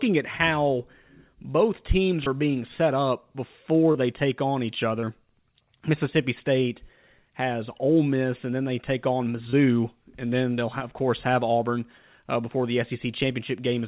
looking at how both teams are being set up before they take on each other, Mississippi State has Ole Miss, and then they take on Mizzou, and then they'll have, of course have Auburn uh, before the SEC championship game is